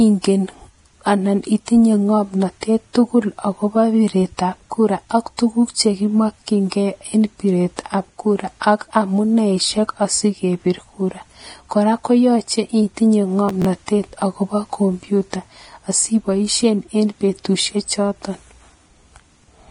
ingen anan itinye ng'omnatet tugul akobo piret ab kura ak tukuk chekimakchinkei eng piret AK kura ak amuneishek asikepir kura kora koyache itinye ng'omnatet akobo kompyuta asiboishe eng betushe chotok.